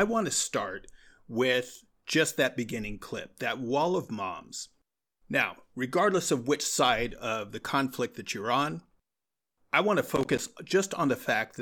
want to start with just that beginning clip, that wall of moms. Now, regardless of which side of the conflict that you're on, I want to focus just on the fact